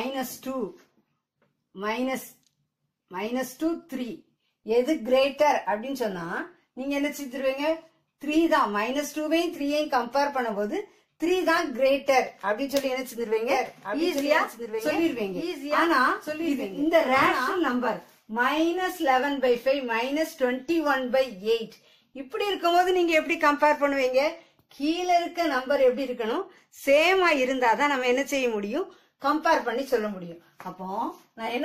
minus two minus minus two three எது greater அப்படின்னு சொன்னா நீங்க என்ன செஞ்சிருவீங்க த்ரீ தான் மைனஸ் டூவையும் த்ரீயையும் கம்பேர் பண்ணும்போது த்ரீ தான் கிரேட்டர் அப்படின்னு சொல்லி என்ன செஞ்சிருவீங்க ஈஸியா சொல்லிடுவீங்க ஆனா இது இந்த rational number minus eleven by five minus twenty one by eight இப்படி இருக்கும்போது நீங்கள் எப்படி கம்பேர் பண்ணுவீங்க கீழே இருக்க நம்பர் எப்படி இருக்கணும் சேமாக இருந்தால் தான் நம்ம என்ன செய்ய முடியும் கம்பேர் பண்ணி சொல்ல முடியும் அப்போ நான் என்ன